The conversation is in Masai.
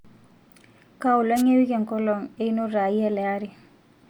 kaa olong e wiki enkolong einoto aai ele ari